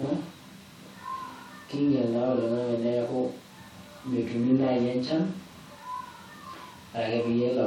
kinyel oloingangi metaa metumi enchan ore pelauni